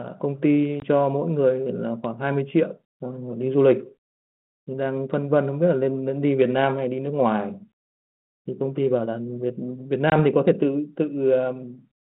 công ty cho mỗi người là khoảng 20 triệu ờ, đi du lịch đang phân vân không biết là nên nên đi Việt Nam hay đi nước ngoài thì công ty bảo là Việt Việt Nam thì có thể tự tự ờ,